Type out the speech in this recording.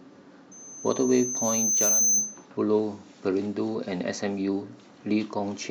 Waterway Point Jalan Buloh Perindu and S M U Lee Kong